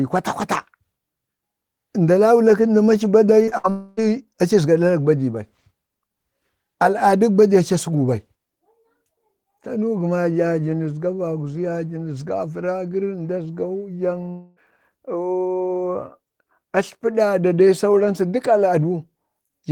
ɓai kwata kwata, mda laukak-kənd ma aci badai, aci azga dalak badi bai, 'al'aduk badi aci asogu bai, tanu gəna ja jənəzga jəzga avəlagər, jəz gau jaŋ oo atləpəɗa da dai sauran su, duk al'adu